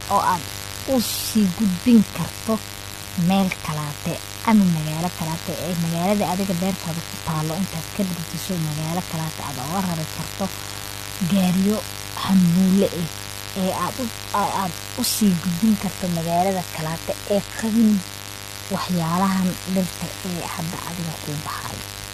oo ad usi gudbin karto Mel kalate ama magaala kalateee magaalada adiga beertada kutaalo intad kadherjiso magaala kalate ad ogarari karto gaariyo xamula eh ee ad usi gudbin karto magaalada kalate ee, qabin waxyalahan dhirta ee hada adiga kubaxaayo